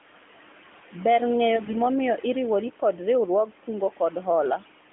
ber ng'eyo gima omiyo iriwori kod riwruog kungo kod hola